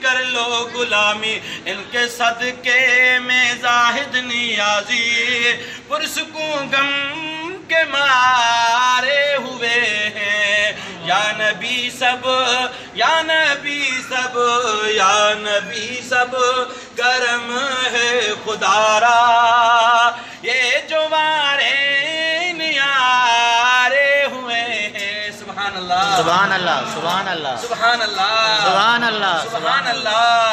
کر لو غلامی ان کے صدقے میں زاہد نیازی پرسکوں گم کے ماں یان بھی سب یا نبی سب یا نبی سب کرم ہے خدا پدارا اللہ اللہ سبحان اللہ سبحان اللہ سبحان اللہ سبحان اللہ